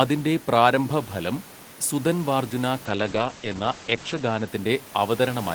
അതിന്റെ പ്രാരംഭ ഫലം 'സുദൻവാർജുന കലഗ' എന്ന യക്ഷഗാനത്തിന്റെ അവതരണമായിരുന്നു.